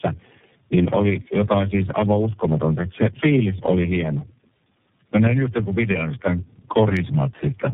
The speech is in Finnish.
– niin oli jotain siis aivan uskomatonta. Että se fiilis oli hieno. Mä näin just jonkun videon jostain korismatsista,